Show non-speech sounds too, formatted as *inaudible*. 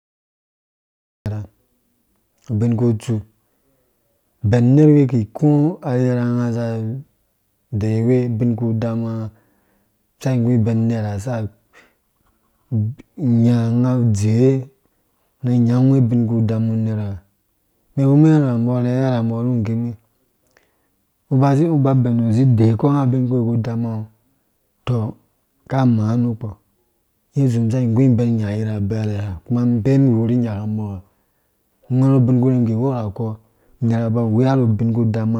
anera ubinkutsu ubɛn unerwi ki iku arherhanga za adeyiwe ubin ku dama unga sa iyuibɛn uner sa *hesitation* nya unga adzee na anyanguwe ubin ku udamu unerha umɛn iwumɛn na umbɔ rherherhambɔ ingimi, ungo uba ubenu uzi ude yikɔ unpa ubinkpurkpi uku udama ungo, tɔ ka maa mukpɔ ngge itsuumum sa iguibɛn inya abɛrɛ ha ungwɛrhu ubin kpi ki iwura kɔ unera aba awea ru ubin ku udama